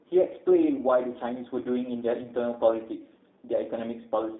he explained why the Chinese were doing in their internal politics their economic